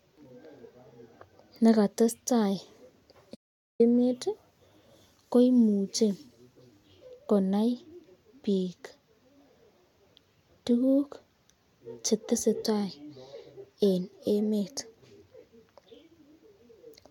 nekatestai emet ko imuche konai bik tukuk chetesetai eng emet,